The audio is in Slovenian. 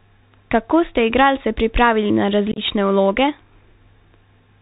Kako ste igralce pripravili na različne vloge?